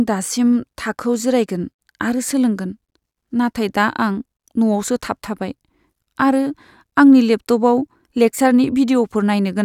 दासिम थाखोयाव जिरायगोन आरो सोलोंगोन, नाथाय दा आं न'आवसो थाबथाबाय आरो आंनि लेपटपआव लेकचारनि भिडिअ'फोर नायनो